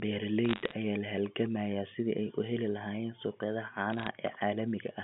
Beeralayda ayaa la halgamaya sidii ay u heli lahaayeen suuqyada caanaha ee caalamiga